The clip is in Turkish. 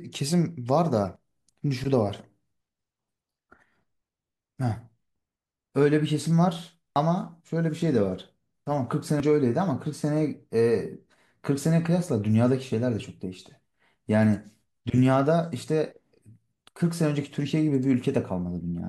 kesim var da şimdi şu da var. Heh. Öyle bir kesim var ama şöyle bir şey de var. Tamam 40 sene önce öyleydi ama 40 sene e, 40 sene kıyasla dünyadaki şeyler de çok değişti. Yani dünyada işte 40 sene önceki Türkiye gibi bir ülke de kalmadı dünyada.